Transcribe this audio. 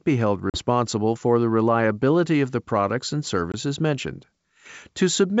be held responsible for the reliability of the products and services mentioned. To submit